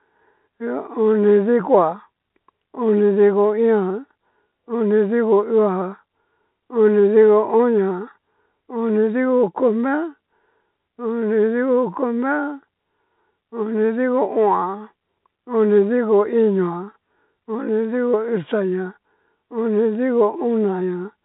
onidikoa, unidiko iin a, onidiko uu a, onidiko onia, onidiko komia, onidiko komia, onidiko o'on a, onidiko iñoa, onidiko uxaña, onidiko onaña,